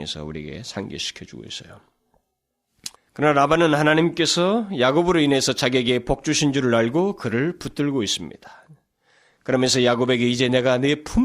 통해서 우리에게 상기시켜 주고 있어요. 그러나 라반은 하나님께서 야곱으로 인해서 자기에게 복 주신 줄을 알고 그를 붙들고 있습니다. 그러면서 야곱에게 이제 내가 네